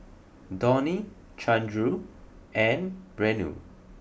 Dhoni Chandra and Renu